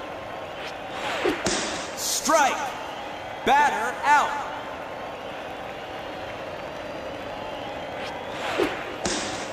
Strike. Batter out.